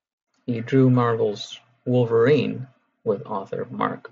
He drew Marvel's "Wolverine" with author Mark